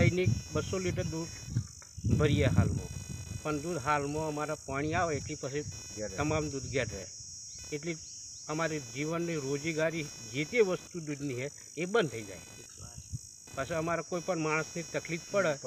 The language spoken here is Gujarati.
દૈનિક બસો લીટર દૂધ ભરીએ હાલમાં પણ દૂધ હાલમાં અમારા પાણી આવે એટલી પછી તમામ દૂધ ઘેર રહે એટલી અમારી જીવનની રોજગારી જે તે વસ્તુ દૂધની છે એ બંધ થઈ જાય પાછા અમારા કોઈ પણ માણસની તકલીફ પડે